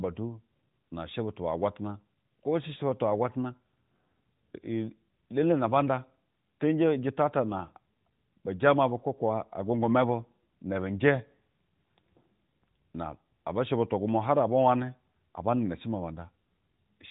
du na she bu̱tu̱ ba agwatana. Kwo be shɛ butu ba agwatanai iyi elele na banda teyinje ujita na bujama bu kwo kuwa agwangwama bu na be nje abu shɛ butu gwumwo hore abu wanɛ aba nda iyi ne she maa ba nda. U